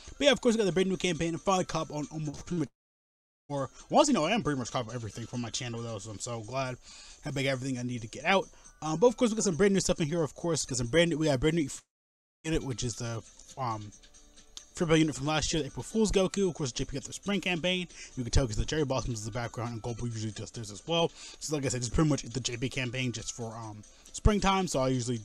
But yeah, of course I got the brand new campaign and finally caught on almost pretty much for well honestly no, I am pretty much cop everything for my channel though, so I'm so glad I beg everything I need to get out. Um, but of course we got some brand new stuff in here of course, because some brand new we got brand new free unit, which is the um Freebie unit from last year, April Fool's Goku. Of course, JP got the Spring campaign. You can tell because the Cherry Blossoms is the background, and Global usually does theirs as well. So, like I said, it's pretty much the JP campaign just for um springtime. So I usually,